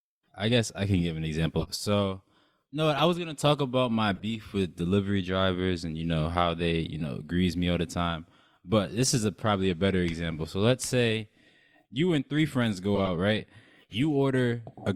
I guess I can give an example. So, no, I was going to talk about my beef with delivery drivers and, you know, how they, you know, grease me all the time. But this is a, probably a better example. So let's say you and three friends go out, right? You order a